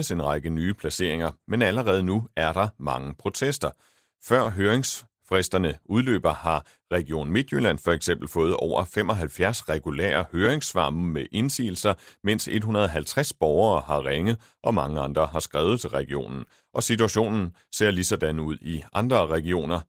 en række nye placeringer, men allerede nu er der mange protester. Før hørings fristerne udløber, har Region Midtjylland for eksempel fået over 75 regulære høringssvar med indsigelser, mens 150 borgere har ringet, og mange andre har skrevet til regionen. Og situationen ser ligesådan ud i andre regioner.